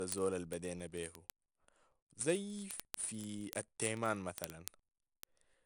الزول البدينا بيهو، زي في التيمان مثلا